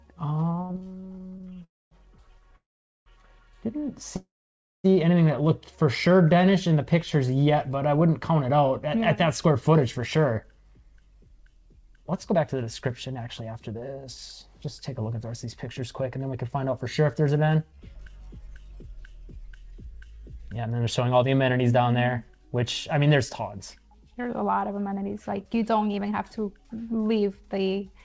Um, didn't see anything that looked for sure Danish in the pictures yet, but I wouldn't count it out at, yeah. at that square footage for sure. Let's go back to the description actually after this. Just take a look at the rest of these pictures quick and then we can find out for sure if there's an end. Yeah, and then they're showing all the amenities down there, which I mean, there's tons. There's a lot of amenities. Like you don't even have to leave the